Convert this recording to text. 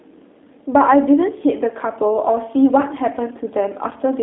but I didn't hit the couple or see what happened to them after they